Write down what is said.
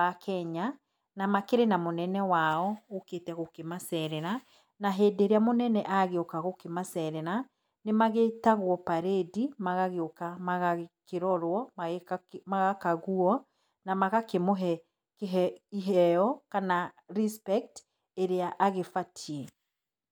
Kenya na makĩrĩ na mũnene wao ũkĩte gũkĩmacerera na hĩndĩ ĩrĩa mũnene agĩoka gũkĩmacerera nĩ magĩtagwo parĩndi magagĩũka magakĩrorwo magakaguo na magakĩmũhe ĩheo kana respect ĩrĩa agĩbatiĩ.